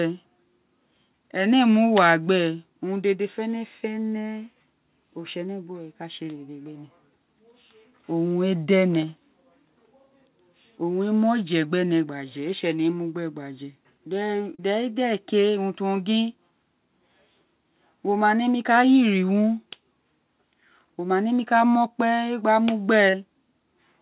énè éè mr uma gbe urun dédè fénèfénè ori tsene buwe owun re ka tse dede gbe né ówun re dé éné owun re mu ojegbe e̱né gbaje éè tsi ene mu gbe dere kẹ gin wo ma nemi ka yirí wun wo ma nemi ka mu okpe gba mu gbe